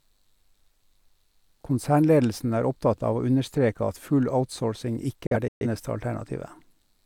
Konsernledelsen er opptatt av å understreke at full outsourcing ikke er det eneste alternativet.